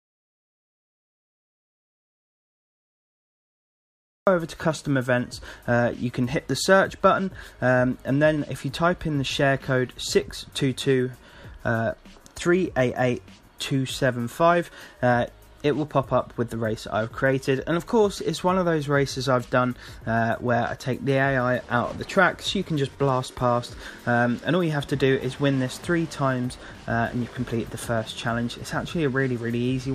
event go over to custom events, uh, you can hit the search button, um, and then if you type in the share code 622 uh, 388 275. Uh, it will pop up with the race I've created. And of course, it's one of those races I've done uh, where I take the AI out of the track, so you can just blast past. Um, and all you have to do is win this three times uh, and you complete the first challenge. It's actually a really, really easy